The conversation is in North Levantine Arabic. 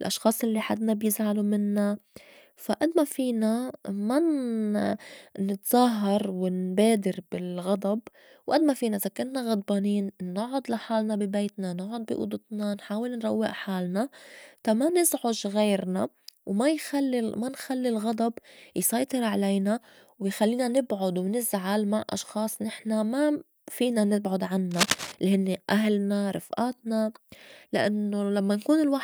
الأشخاص الّي حدنا بيزعلو منّا، فا أد ما فينا ما ن- نتظاهر ونبادر بالغضب وأد ما فينا إذا كنّا غضبانين نُعُّد لا حالنا بي بيتنا نُعُّد بي أوضتنا نحاول نروّئ حالنا تا ما نزعُج غيرنا وما يخلّي ال ما نخلّي الغضب يسيطر علينا ويخلّينا نبعُد ونزعل مع أشخاص نحن ما فينا نبعُد عنّا لي هنّي أهلنا رفئاتنا لأنّو لمّا نكون الواحد